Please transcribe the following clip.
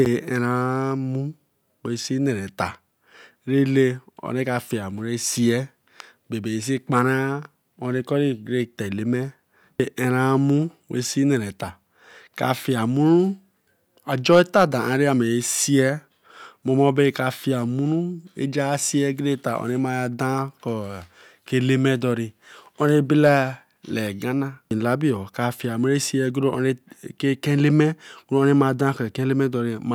Ara nmu i see nara eta, afremece ra seer bae nsi kparan onni koir eta-eleme, aranamu, nsi nare eta ka fremure ka afer eta do ba ra mas sire frameru je sice ta ma dan kor aku eleme deri, like Shana, ka fcemura Sce gore to ani exu eleme ani ma dan ku ku eleme de